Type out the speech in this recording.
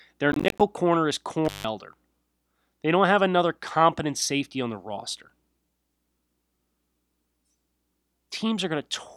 Their nickel corner is Corn Elder. They don't have another competent safety on the roster teams are going to